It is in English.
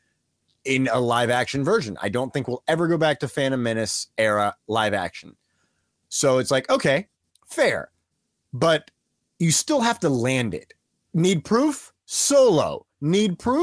in a live action version. I don't think we'll ever go back to Phantom Menace era live action. So it's like, okay, fair. But you still have to land it. Need proof? Solo. Need